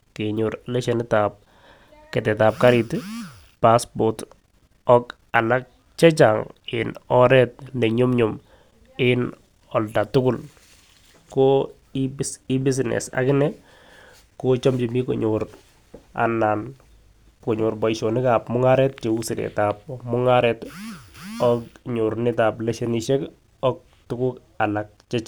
kenyor leshenitab ketetab karit tii passport ak alak che Chang en oret nenyumyum en olda tukul ko ebusiness akinee ko chomchi bik konyor anan konyor boishonikab mungaret cheu siretab mungaret tii ak nyorunetab leahenishek kii ak tukuk alak che